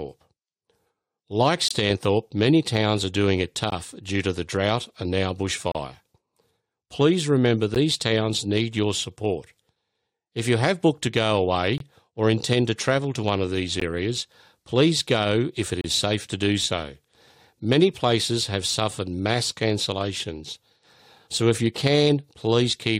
Like Stanthorpe, many towns are doing it tough due to the drought and now bushfire. Please remember these towns need your support. If you have booked to go away or intend to travel to one of these areas, please go if it is safe to do so. Many places have suffered mass cancellations, so if you can, please keep